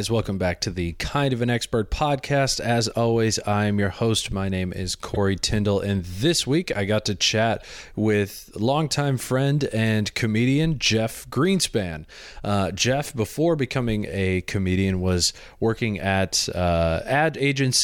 welcome back to the Kind of an Expert podcast. As always, I'm your host. My name is Corey Tyndall, and this week I got to chat with longtime friend and comedian Jeff Greenspan. Uh, Jeff, before becoming a comedian, was working at uh, ad agencies